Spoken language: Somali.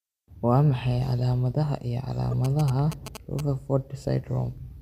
Waa maxay calaamadaha iyo calaamadaha Rutherfurd syndrome?